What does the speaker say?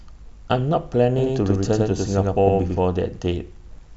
I'm not planning to return to Singapore before that date